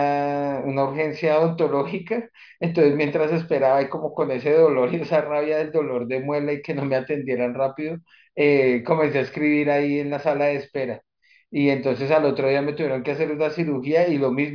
una, una urgencia odontológica, entonces mientras esperaba y como con ese dolor y esa rabia del dolor de muela y que no me atendieran rápido, eh, comencé a escribir ahí en la sala de espera. Y entonces al otro día me tuvieron que hacer una cirugía y lo mismo,